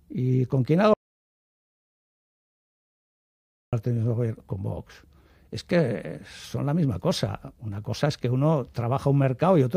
¿Y con quién ha parte del mismo gobierno? Con Vox. Es que son la misma cosa. Una cosa es que uno trabaja un mercado y